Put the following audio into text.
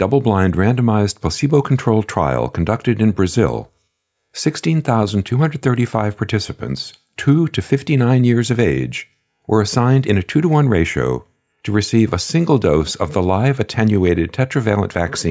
double-blind randomized placebo-controlled trial conducted in Brazil, 16,235 participants 2 to 59 years of age were assigned in a 2 to 1 ratio to receive a single dose of the live attenuated tetravalent vaccine